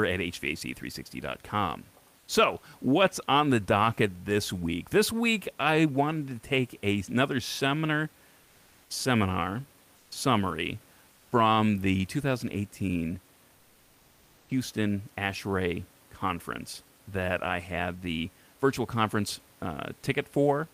at HVAC360.com. So, what's on the docket this week? This week, I wanted to take a, another seminar, seminar summary from the 2018 Houston ASHRAE conference that I had the virtual conference uh, ticket for,